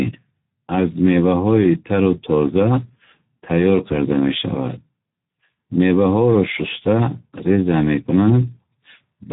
аз меваҳои тару тоза тайёр карда мешавад. Меваҳоро шуста, реза мекунанд.